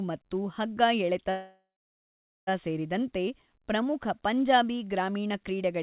ಮತ್ತು ಹಗ್ಗ ಎಳೆತ ಸೇರಿದಂತೆ ಪ್ರಮುಖ ಪಂಜಾಬಿ ಗ್ರಾಮೀಣ ಕ್ರೀಡೆಗಳಿಗೆ